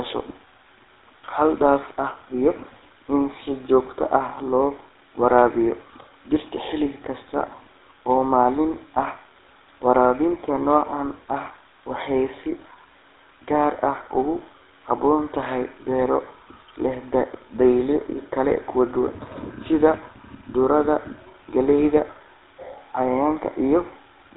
qallasho xad-dhaaf ah, iyo in si joogto ah loo waraabiyo dhirta xilli kasta oo maalintii ah. Waraabinta noocan ah waxay si gaar ah ugu habboon tahay beero leh dalagyo kala duwan sida khudradda, galeyda, yaanyada iyo